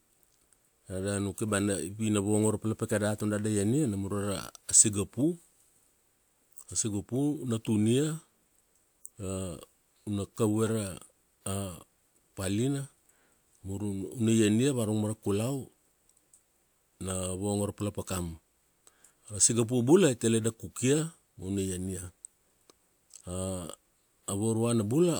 an da nukia ba pi na vongor ra palapakai dat ona da ienia nam ure ra singapu. A singapu una tunia, una kavue ra palina mur una ienia varung ma ra kulau, na vongor ra palapakam. A singapu bula tele da kukia ma una ienia. A vouruana bula